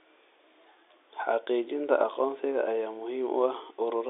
Xaqiijinta aqoonsiga ayaa muhiim u ah ururada.